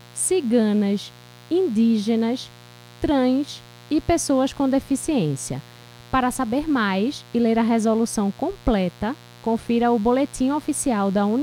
ciganas, indígenas, trans e pessoas com deficiência. Para saber mais e ler a resolução completa, confira o Boletim Oficial da